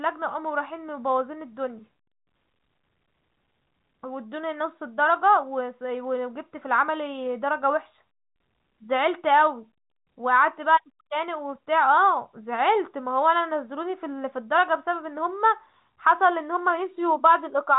اللجنه قاموا رايحين مبوظين الدنيا وادوني نص الدرجه وس- وجبت في العملي درجه وحشه زعلت قوي وقعدت بقى اتخانق وبتاع اه زعلت ما هو انا نزلوني في ال- في الدرجه بسبب ان هما حصل ان هما نسيوا بعض الايقاعات